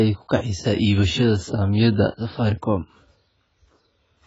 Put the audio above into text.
ayay ku kacaysaa iibsashada saamiyada safaricom?